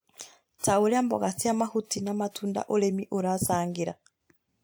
ta ũrĩa mboga cia mahuti, na matunda, ũrĩmi ũracangĩra